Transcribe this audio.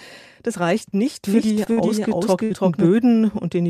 das reicht nicht für die ausgetrockneten Böden und den